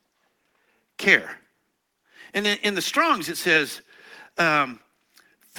care and in, in the strongs it says um,